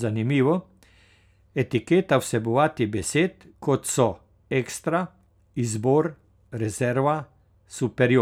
zanimivo, etiketa vsebovati besed, kot so ekstra, izbor, rezerva, superior.